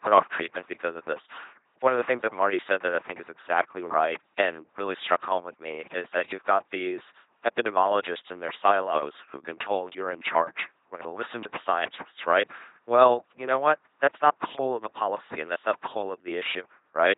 put off treatment because of this one of the things that Marty said that I think is exactly right and really struck home with me is that you've got these epidemiologists in their silos who've been told you're in charge. We're going to listen to the scientists, right? Well, you know what? That's not the whole of the policy and that's not the whole of the issue, right?